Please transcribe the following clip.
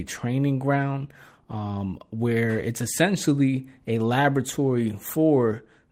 training ground, um, where it's essentially a laboratory for